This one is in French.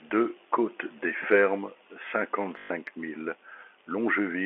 deux côte des Fermes, cinquante-cinq mille